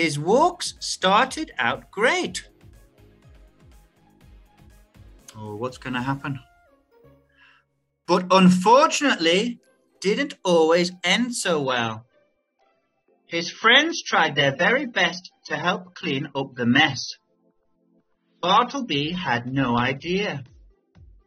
His walks started out great. Oh, what's going to happen? but unfortunately didn't always end so well. His friends tried their very best to help clean up the mess. Bartleby had no idea.